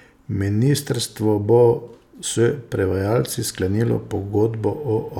Ministrstvo bo s prevajalci sklenilo pogodbo o